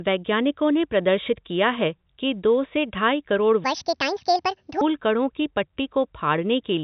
वैज्ञानिकों ने प्रदर्शित किया है कि दो से ढाई करोड़ वर्ष के टाइम स्केल पर धूल कणों की पट्टी को फाड़ने के